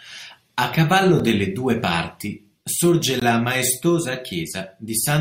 A cavallo delle due parti sorge la maestosa chiesa di San